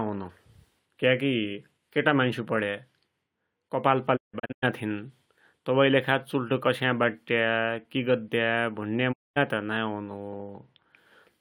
ओनो, क्याकी केटा मान्सु पड्या, कपाल पाल्या बानि नाइँ थिन, तबैकी लेखा चुल्ठो कस्या बाट्या, कि गद्द्या भुण्या लाइ त् नाइँ ओनो।